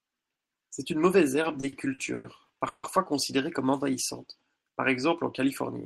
C'est une mauvaise herbe des cultures, parfois considérée comme envahissante, par exemple en Californie.